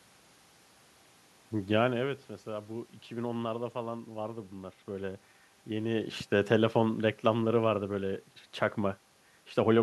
Yani evet mesela bu 2010'larda falan vardı bunlar. Böyle yeni işte telefon reklamları vardı böyle çakma. İşte